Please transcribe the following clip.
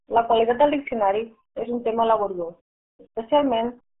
La qualitat del diccionari és un tema laboriós, especialment